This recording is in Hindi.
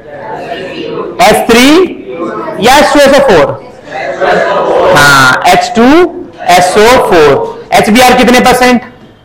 एच थ्री या एस टू एसओ फोर हाँ H two SO four H B R कितने परसेंट